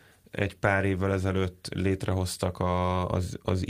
Egy pár évvel ezelőtt létrehoztak a, az, az